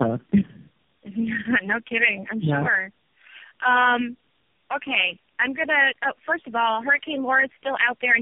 her. yeah, no kidding. I'm yeah. sure. Um, okay. I'm gonna. Oh, first of all, Hurricane Laura is still out there. I